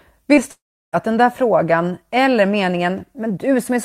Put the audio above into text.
Visst att den där frågan eller meningen “men du som är så